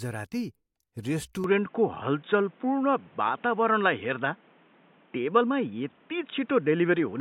राती रेस्टुरेन्टको हलचलपूर्ण वातावरणलाई हेर्दा टेबलमा यति छिटो डेलिभरी